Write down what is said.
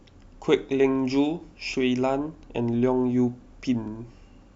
Kwek Leng Joo Shui Lan and Leong Yoon Pin